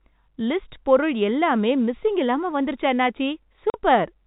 List பொருள் எல்லாம் missing இல்லாம வந்துருச்சி அண்ணாச்சி. சூப்பர்!